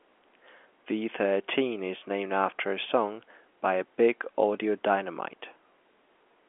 V Thirteen is named after a song by Big Audio Dynamite.